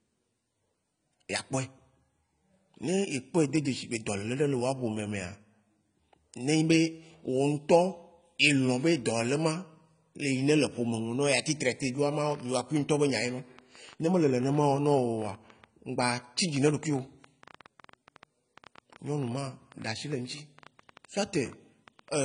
ya kpɔe. Ne ekpɔe de dzeshi be dɔlele ɖe le wa ƒomea mea, ne enyi be wo ŋtɔ elɔ̃ be dɔlele ma le yi ne le ƒomeo nao o ya ten traiter doa ma yua kui ŋtɔ be nya ema. Ne me le nene mao na woa, ŋgba tsi dzi na ɖokuio. Nyɔnu ma dashi ɖe ŋtsi. Soite,